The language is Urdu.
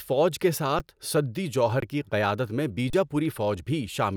فوج کے ساتھ سدّی جوہر کی قیادت میں بیجاپوری فوج بھی شامل